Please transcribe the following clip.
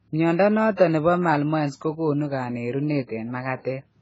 Miondo nebo malmoense kogonu kanerunet en magatet